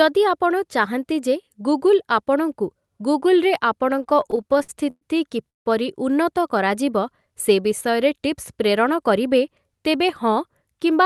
ଯଦି ଆପଣ ଚାହାଁନ୍ତି ଯେ ଗୁଗୁଲ୍ ଆପଣଙ୍କୁ ଗୁଗୁଲ୍‌ରେ ଆପଣଙ୍କ ଉପସ୍ଥିତି କିପରି ଉନ୍ନତ କରାଯିବ, ସେ ବିଷୟରେ ଟିପ୍ସ ପ୍ରେରଣ କରିବେ, ତେବେ ହଁ କିମ୍ୱା